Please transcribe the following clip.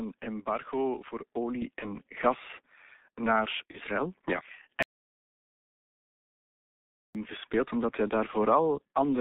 een embargo voor olie en gas naar Israël. Ja. slim gespeeld, omdat hij daar vooral andere